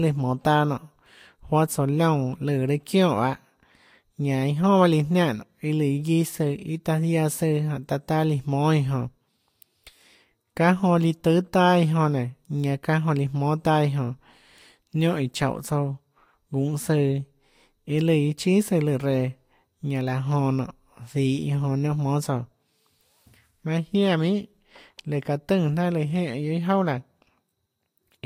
lùã jmonå taâ nonê juáhã tsouã liónã lùã raâ çionè bahâ ñanã iâ jonà bahâ líã jnianè iã lùã iâ guiâ søã iâ taã ziaã søã jánhå taã taâ líã jmónâ iã jonã çánhã jonã líã tùâ taâ iã jonã nénå çánhã jonã líã jmónâ taâ iã jonã niónhã íhã choúhå tsouã gunhå søã iâ lùã iâ chíà søã lù reã ñanã laã jonã nonê zihå iã jonã niónhã jmónâ tsouã jmaønâjiánã minhà lùã çaã tùnã jnanà iã jénè jnanà guiohà iâ jouà laã